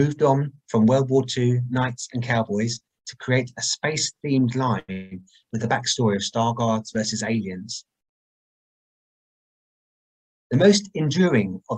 moved on from World War II knights and cowboys to create a space-themed line with the backstory of Star Guards versus aliens. The most enduring of